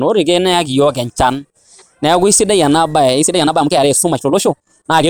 Ore irkeek neyaki yiok enchan neeku aisidai ena bae. Aisidai enabae amu keraa esumash tolosho, na